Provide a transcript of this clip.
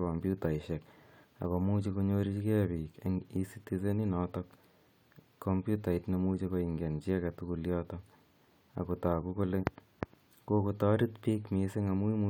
komputaishek ago muchi konyorchigei chito eng' ecitizen inotok komputait ne imuchi koingian chi age tugul yotok, ago tagu kole kokotaret piik missing' amu